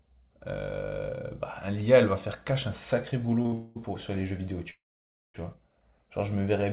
Euh, bah, l'IA elle va faire cache un sacré boulot pour, sur les jeux vidéo, tu vois. Genre je me verrais